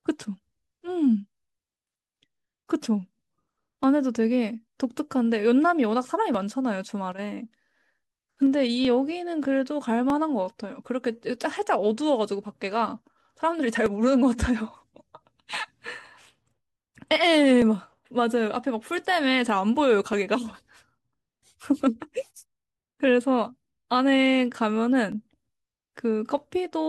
그쵸. 음, 그쵸. 안에도 되게 독특한데, 연남이 워낙 사람이 많잖아요, 주말에. 근데 이 여기는 그래도 갈 만한 것 같아요. 그렇게 짜- 살짝 어두워가지고 밖에가 사람들이 잘 모르는 것 같아요. 에에, 막, 맞아요. 앞에 막 풀 때문에 잘 안 보여요, 가게가. 그래서 안에 가면은 그 커피도